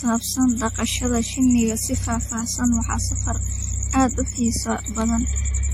saabsan dhaqashada shinni si faahfaahsan waa safar aad u xiiso badan.